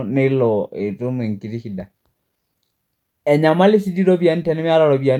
nelo atum shida enyamali si enimiata ropiyani